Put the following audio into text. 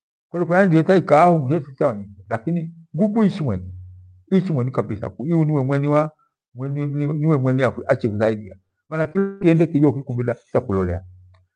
nguku ichi mweni kabitha wakwe anchimthaidi kole